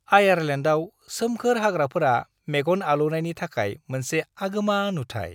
आयारलेन्डआव सोमखोर हाग्राफोरा मेगन आलौनायनि थाखाय मोनसे आगोमा नुथाय।